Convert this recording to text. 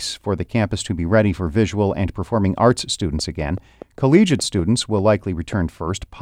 for the campus to be ready for visual and performing arts students again. Collegiate students will likely return first,